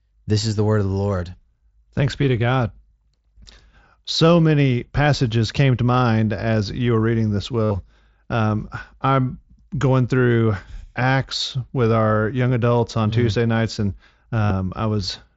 This is the word of the Lord. Thanks be to God. So many passages came to mind as you were reading this, Will. Um, I'm going through Acts with our young adults on mm-hmm. Tuesday nights, and um, I was